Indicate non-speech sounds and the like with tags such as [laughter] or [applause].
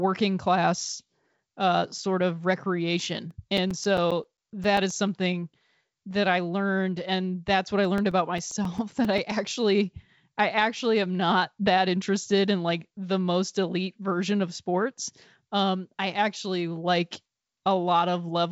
working class uh, sort of recreation. And so that is something that I learned and that's what I learned about myself [laughs] that I actually I actually am not that interested in like the most elite version of sports. Um I actually like a lot of levels